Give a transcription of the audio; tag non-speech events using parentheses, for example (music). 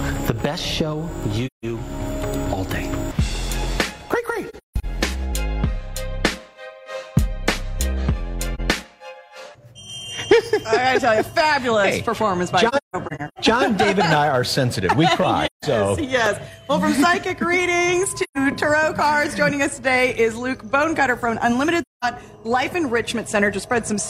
the best show you do all day. I tell you, fabulous hey, performance by John, Shadowbringer. John, David, and I are sensitive. We (laughs) cry, so. Yes. Well, from psychic readings to tarot cards, joining us today is Luke Bonecutter from Unlimited Thought Life Enrichment Center to spread some